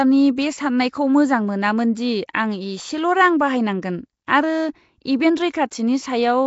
बे साननायखौ मोजां मोनामोन दि आं एसेल' रां बाहायनांगोन आरो इभेन्ट रैखाथिनि सायाव